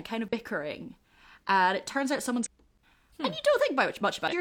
kind bickering. And it turns out someone's Hmm. And you don't think much about you're